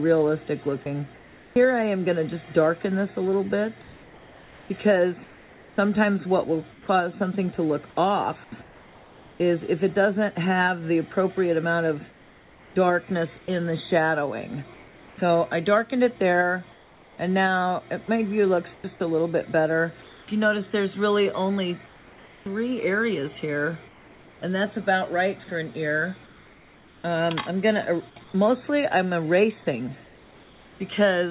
realistic looking. Here I am gonna just darken this a little bit because sometimes what will cause something to look off is if it doesn't have the appropriate amount of darkness in the shadowing. So I darkened it there. And now it maybe looks just a little bit better. If you notice, there's really only three areas here, and that's about right for an ear. Um, I'm gonna, er, mostly I'm erasing because